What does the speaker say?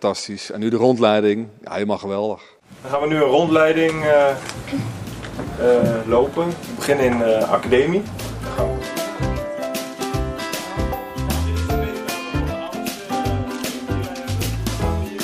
fantastisch. En nu de rondleiding, ja, helemaal geweldig. Dan gaan we nu een rondleiding eh, eh, lopen. We beginnen in de eh, academie.